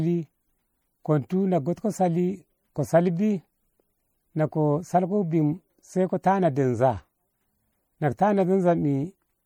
eli ko ditu na gotko sali ko sali bin na koh salko bi sai ko tanade zaa na ko tanade zaa